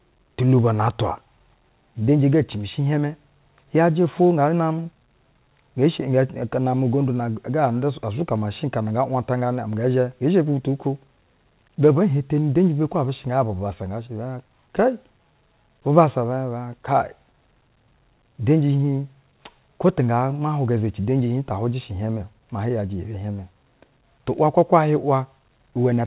tulubo na atwa, udenji ga cimishi ihiɛŋmɛ. I’yajɛ afwo nga namɛ- nge, no ofwo-ugondu na nga namɛ, uga wan da, a suka umashin, nga ‘untanganɛ, ngɛ zhɛ, nge sheoi butu bu ko, ibɛ bee henteni udenji imbe kuŋ abɛ shɛɛ? Nge hieŋ bu bubassa nga shɛ bɛɛ hieŋ keyi, bubassa? Be hieŋ kayi, udenji hiŋ mwa, kwo tu nga ma hwuga ize ci-udenji hiŋ nta hwajɛ ihiɛŋmɛ o maa hiɛ ‘yajɛ yebi ihiɛŋmɛ o. Tu-wa kwakwa a hiɛ ‘wo iwɛnɛ